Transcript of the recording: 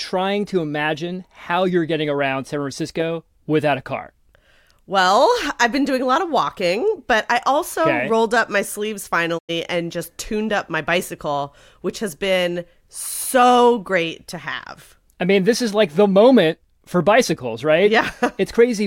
trying to imagine how you're getting around San Francisco without a car. Well, I've been doing a lot of walking, but I also okay. rolled up my sleeves finally and just tuned up my bicycle, which has been so great to have. I mean, this is like the moment for bicycles, right? Yeah. it's crazy.